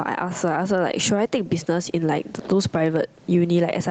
I ask her I ask her like should I take business in like those private uni like